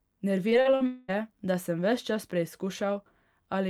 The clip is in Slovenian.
Nerviralo je, da sem ves čas preizkušal, ali